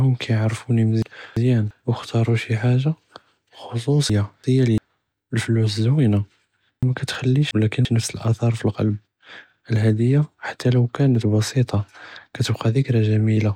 כיערפוני מזיאן ו אכתארו שי חאגה ח׳צועיה ליא, אלפלוס זוינה ו אבלאכן מא כתכליש נפס אלאת׳ר פי אלקלב, אלהדיה חתה לא כאנת בסיטה כתבקא דכרה ג׳מילה.